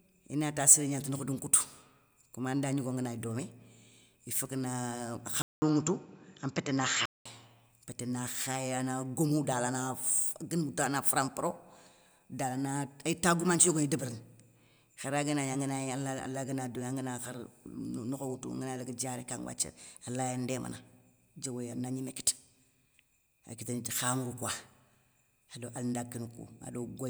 inata siré gnani ti noukhoudou nkoutou koman nda gnigo nganagni domé ifokana khamarou ŋwoutou an mpété na khayé, an mpété na khayé ana gomou dal ana gueum ta ana faramparo, dana ay tagoumanthiou yogoni débérini, khara ganagna angana gni ala agana dounŋé angana kharr nokhowoutou ngana daga diaré ka nŋa wathia ala ya ndémana diowoyé ana gnimé kita, ay kiténé ti khamoroukouwa. Ado alindake romou ado goyou